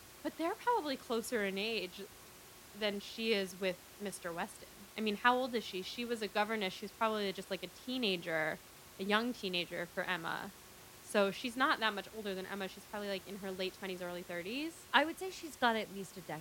but they're probably closer in age than she is with Mr. Weston. I mean, how old is she? She was a governess. She was probably just like a teenager, a young teenager for Emma. So she's not that much older than Emma. She's probably like in her late 20s, early 30s. I would say she's got at least a